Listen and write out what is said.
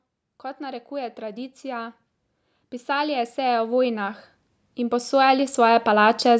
kot narekuje tradicija, pisali eseje o vojnah in posojali svoje palače